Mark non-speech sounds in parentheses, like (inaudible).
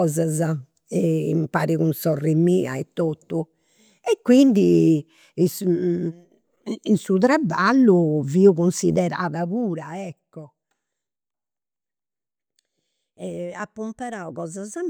cosas impari cun sorri mia e totu. E quindi in su (hesitation) in su traballu fiu cunsiderada puru, ecco. Apu imparau cosas